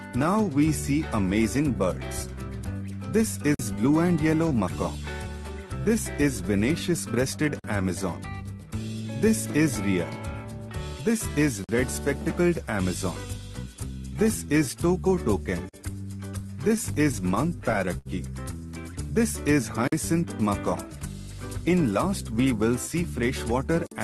Now we see amazing birds. This is blue and yellow macaw. This is Vinaceous breasted Amazon. This is Rhea. This is Red Spectacled Amazon. This is Toco Toucan. This is Monk Parakeet. This is Hyacinth Macaw. In last we will see freshwater